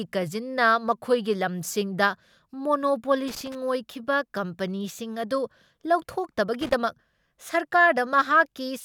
ꯀꯖꯤꯟꯅ ꯃꯈꯣꯏꯒꯤ ꯂꯝꯁꯤꯡꯗ ꯃꯣꯅꯣꯄꯣꯂꯤꯁꯤꯡ ꯑꯣꯏꯈꯤꯕ ꯀꯝꯄꯅꯤꯁꯤꯡ ꯑꯗꯨ ꯂꯧꯊꯣꯛꯇꯕꯒꯤꯗꯃꯛ ꯁꯔꯀꯥꯔꯗ ꯃꯍꯥꯛꯀꯤ